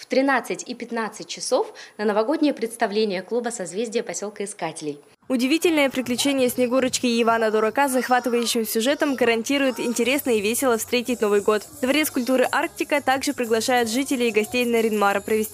в 13 и 15 часов на новогоднее представление клуба «Созвездие поселка Искателей». Удивительное приключение Снегурочки и Ивана Дурака с захватывающим сюжетом гарантирует интересно и весело встретить Новый год. Дворец культуры Арктика также приглашает жителей и гостей на Наринмара провести